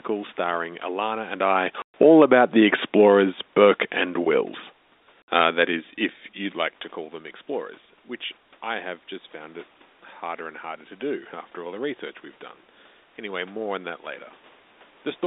starring Alana and I, all about the explorers Burke and Wills. Uh, that is, if you'd like to call them explorers, which I have just found it harder and harder to do after all the research we've done. Anyway, more on that later. The